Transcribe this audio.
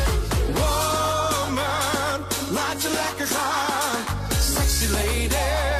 Woman, laat je lekker gaan. Sexy lady.